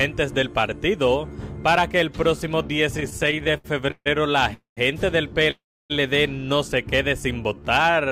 dirigentes del partido para que el próximo 16 de febrero la gente del PLD no se quede sin votar.